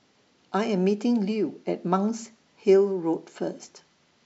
I Am meeting Lew At Monk's Hill Road First